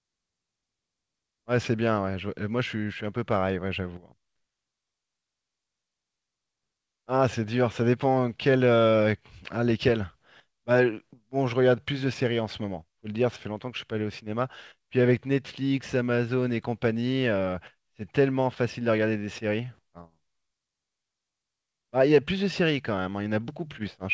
Ouais, c'est bien, ouais. je- euh, Moi, je suis, je suis un peu pareil, ouais, j'avoue. Ah, c'est dur, ça dépend quel, euh, ah, lesquels. Bah, bon, je regarde plus de séries en ce moment. Faut le dire, ça fait longtemps que je suis pas allé au cinéma. Puis avec Netflix, Amazon et compagnie, euh, c'est tellement facile de regarder des séries. Enfin, bah, il y a plus de séries quand même, hein, Il y en a beaucoup plus, hein, je